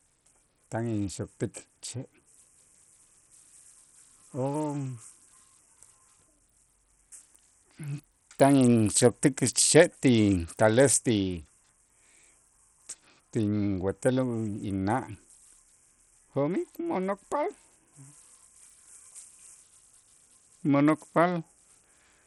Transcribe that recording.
tan inxot'ik che' on tan inxot'ik che' ti tales ti tinwetel inna' jo'mij mo'nokpaal mo'nokpaal